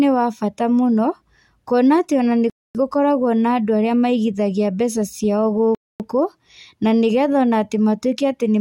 nĩ wa bata mũno, kuona atĩ ona nĩ gũkoragwo na andũ arĩa maigithagia mbeca ciao gũkũ, na nĩgetha ona atĩ matuĩke atĩ nĩ